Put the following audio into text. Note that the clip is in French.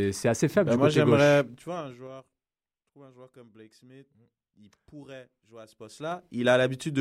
assez faible. Ben, moi, j'aimerais, tu vois, un joueur, je trouve un joueur comme Blake Smith, mm. il pourrait jouer à ce poste-là. Il a l'habitude de